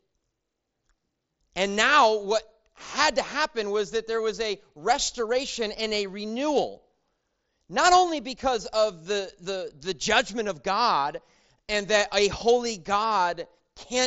and now, what had to happen was that there was a restoration and a renewal, not only because of the, the, the judgment of God and that a holy God can't